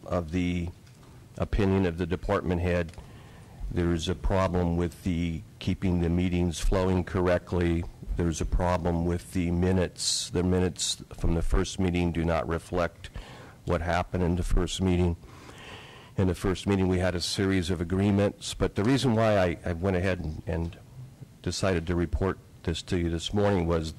of the opinion of the department head there's a problem with the keeping the meetings flowing correctly. There's a problem with the minutes. The minutes from the first meeting do not reflect what happened in the first meeting. In the first meeting, we had a series of agreements, but the reason why I, I went ahead and, and decided to report this to you this morning was